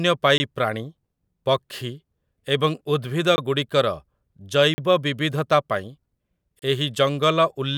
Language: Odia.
ସ୍ତନ୍ୟପାୟୀ ପ୍ରାଣୀ, ପକ୍ଷୀ ଏବଂ ଉଦ୍ଭିଦଗୁଡ଼ିକର ଜୈବ ବିବିଧତା ପାଇଁ ଏହି ଜଙ୍ଗଲ